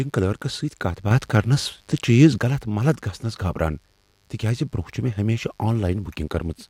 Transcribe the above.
Clerks سۭتۍ کتھ باتھ کرنس تہٕ چیز غلط ملت گژھنس گابران ، تہِ كیازِ برونہہ چھ مے٘ ہمیشہٕ آن لاین بُکنگ کٕرمٕژ ۔